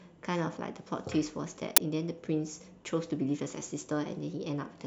kind of like the plot twist was that in the end the prince chose to believe the stepsister and then he end up being with the